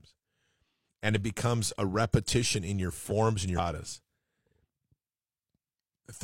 And it becomes a repetition in your forms and katas the